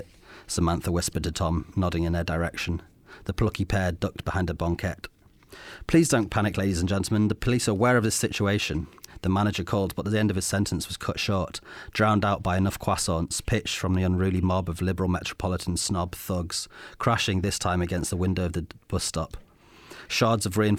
Samantha whispered to Tom, nodding in their direction. The plucky pair ducked behind a banquette. Please don't panic, ladies and gentlemen. The police are aware of this situation. The manager called, but the end of his sentence was cut short, drowned out by enough croissants pitched from the unruly mob of liberal metropolitan snob thugs, crashing this time against the window of the bus stop. Shards of